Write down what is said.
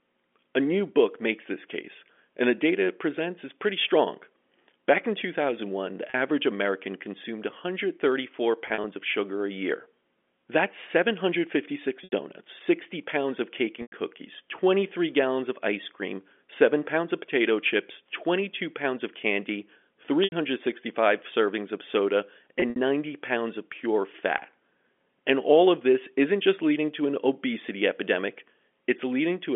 A new book makes this case, and the data it presents is pretty strong. Back in 2001, the average American consumed 134 pounds of sugar a year. That's 756 donuts, 60 pounds of cake and cookies, 23 gallons of ice cream, 7 pounds of potato chips, 22 pounds of candy, 365 servings of soda, and 90 pounds of pure fat. And all of this isn't just leading to an obesity epidemic, it's leading to